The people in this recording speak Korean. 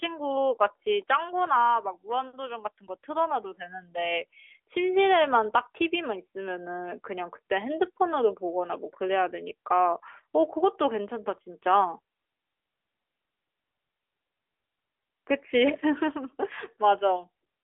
친구 같이 짱구나 막 무한도전 같은 거 틀어놔도 되는데 침실에만 딱 TV만 있으면은 그냥 그때 핸드폰으로 보거나 뭐 그래야 되니까 어 그것도 괜찮다 진짜. 그치? 맞아.